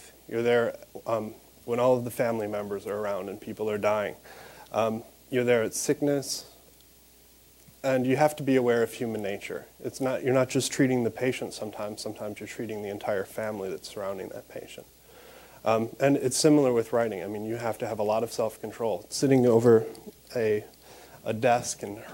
you're there um, when all of the family members are around and people are dying, um, you're there at sickness. And you have to be aware of human nature. It's not, you're not just treating the patient sometimes, sometimes you're treating the entire family that's surrounding that patient. Um, and it's similar with writing. I mean, you have to have a lot of self control. Sitting over a a desk and